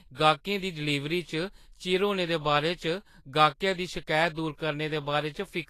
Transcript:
गाह्कें गी डलीवरी च चिर होने दे बारे च गाह्कै दी शकैत दूर करने दे बारे च